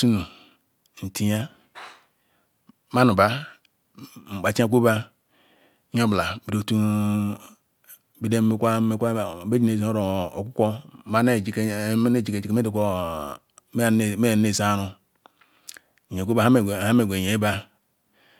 isenu ntiya nkpe tiya kwo ba nyz obula bilo otu omankwa nkwa a bea ganozk oru okwukwu maya nefika nfke mzi mezk aru mykwe betila mr zzgwu oyzba